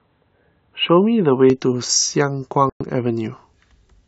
show me the way to Siang Kuang Avenue